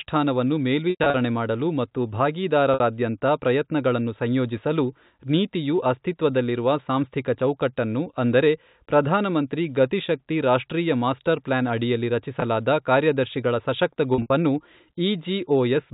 ಅನುಷ್ಠಾನವನ್ನು ಮೇಲ್ವಿಚಾರಣೆ ಮಾಡಲು ಮತ್ತು ಭಾಗೀದಾರರಾದ್ಯಂತ ಪ್ರಯತ್ನಗಳನ್ನು ಸಂಯೋಜಿಸಲು, ನೀತಿಯು ಅಸ್ತಿತ್ವದಲ್ಲಿರುವ ಸಾಂಸ್ಥಿಕ ಚೌಕಟ್ಟನ್ನು ಅಂದರೆ ಪ್ರಧಾನಮಂತ್ರಿ ಗತಿಶಕ್ತಿ ರಾಷ್ಟ್ರೀಯ ಮಾಸ್ಟರ್ ಪ್ಲಾನ್ ಅಡಿಯಲ್ಲಿ ರಚಿಸಲಾದ ಕಾರ್ಯದರ್ಶಿಗಳ ಸಶಕ್ತ ಗುಂಪನ್ನು ಇಜಿಒಎಸ್